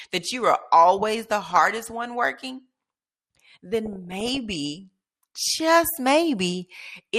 that you are always the hardest one working, then maybe, just maybe,